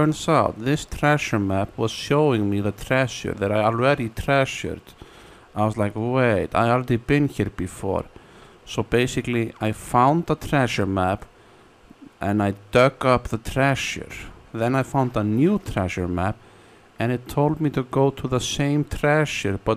turns out this treasure map was showing me the treasure that I already treasured. I was like, wait, I already been here before. So basically, I found the treasure map and I dug up the treasure. Then I found a new treasure map and it told me to go to the same treasure, but